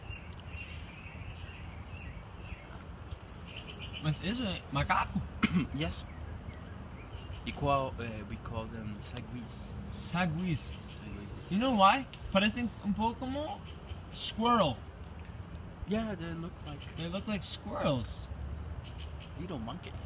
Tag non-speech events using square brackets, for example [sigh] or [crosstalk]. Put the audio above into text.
Mas isso é macaco? [coughs] yes. We call, uh, we call them saguis. Saguis. Saguis. You know why? Parecen un um poco como squirrel. Yeah, they look like... They look like squirrels. Little monkeys.